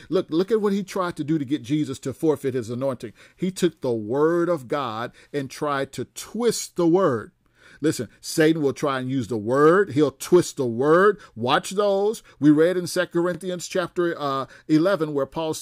look, look at what he tried to do to get Jesus to forfeit his anointing. He took the word of God and tried to twist the word. Listen, Satan will try and use the word. He'll twist the word. Watch those. We read in 2 Corinthians chapter uh, 11 where Paul